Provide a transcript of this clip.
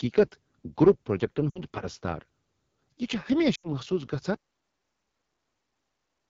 حقیقت گروپ پروجیکٹن ہٗند پرستار۔ یہ چھ ہمیشہٕ محسوس گژھان کرٕنۍ